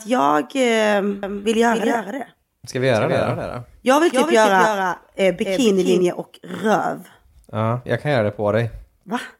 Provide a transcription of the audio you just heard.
jag eh, vill göra det. Ska vi göra det då? Jag vill typ göra eh, bikinilinje och röv. Ja, jag kan göra det på dig. Va?